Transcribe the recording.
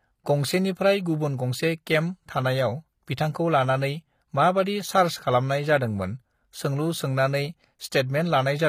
गंसेनिफ्राय गुबुन गंसे केम्प थानायाव बिथांखौ लांनानै माबादि चार्ज खालामनाय जादोंमोन सोंलु सोंनानै स्टेटमेंट लानाय